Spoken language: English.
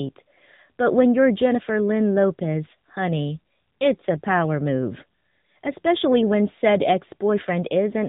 But when you're Jennifer Lynn Lopez, honey, it's a power move. Especially when said ex boyfriend is an